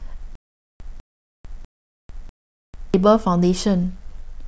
Labour Foundation